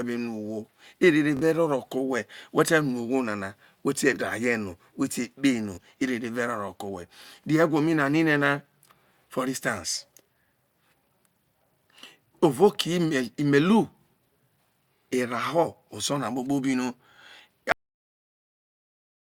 be nuo owho erere ve rọ rọ ke owhe we te raye no we te kpei no erere ve rọ ro ko we ri egwo mi na nine na. For instance. ovo ke imelu evaho ozo na kpokpobi no